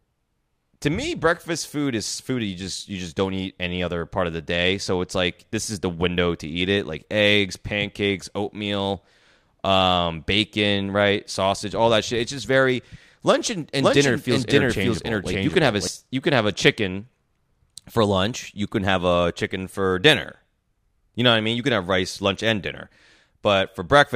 to me, breakfast food is food you just you just don't eat any other part of the day. So it's like this is the window to eat it, like eggs, pancakes, oatmeal, um, bacon, right, sausage, all that shit. It's just very lunch and, and dinner feels interchangeable. Like you can have a you can have a chicken for lunch, you can have a chicken for dinner you know what I mean? You can have rice lunch and dinner, but for breakfast,